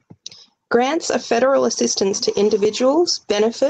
Grants are federal assistance to individuals, benefits